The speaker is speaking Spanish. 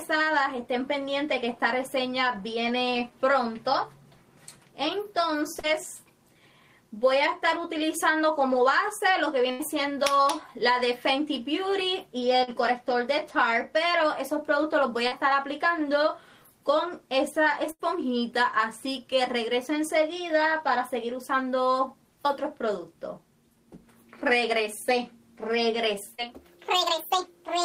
interesadas, estén pendientes que esta reseña viene pronto. Entonces, voy a estar utilizando como base lo que viene siendo la de Fenty Beauty y el corrector de Tarte. Pero esos productos los voy a estar aplicando con esa esponjita así que regreso enseguida para seguir usando otros productos regresé, regresé, regresé,